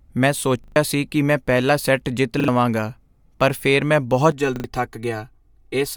ਮੈਂ ਸੋਚਿਆ ਸੀ ਕਿ ਮੈਂ ਪਹਿਲਾ ਸੈੱਟ ਜਿੱਤ ਲਵਾਂਗਾ, ਪਰ ਫਿਰ ਮੈਂ ਬਹੁਤ ਜਲਦੀ ਥੱਕ ਗਿਆ। ਇਹ